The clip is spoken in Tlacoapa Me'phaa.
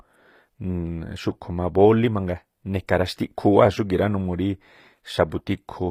xúꞌkhu̱ má bolí mnagaa ne̱ka̱ raxtiꞌkhuu wáa̱ xúgi̱ rá, numuu rí xa̱bu̱ tikhu